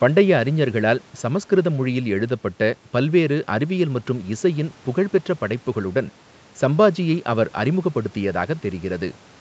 பண்டைய அறிஞர்களால் சமஸ்கிருத மொழியில் எழுதப்பட்ட பல்வேறு அறிவியல் மற்றும் இசையின் புகழ்பெற்ற படைப்புகளுடன் சம்பாஜியை அவர் அறிமுகப்படுத்தியதாகத் தெரிகிறது.